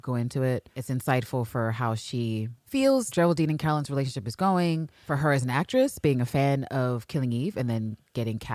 go into it. It's insightful for how she feels Geraldine and Carolyn's relationship is going. For her as an actress, being a fan of Killing Eve and then getting